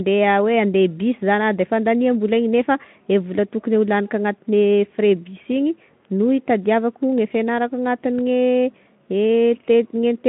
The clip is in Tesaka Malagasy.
andeha hoe andeha bisy zany a de fandaniam-bola igny nefa e vola tokony ho laniko agnatine frais bisy igny no hitadiavako gne fianarako agnatine e e te- gn'internety